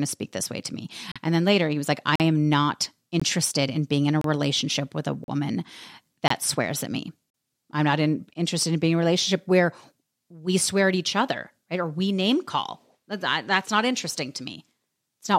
to speak this way to me. And then later he was like, I am not interested in being in a relationship with a woman that swears at me. I'm not in, interested in being in a relationship where we swear at each other, right? Or we name call. That, that's not interesting to me. It's not